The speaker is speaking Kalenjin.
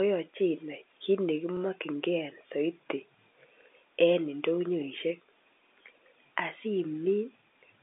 koyoche inai kit nekimokingee soiti en indonyoishek asimin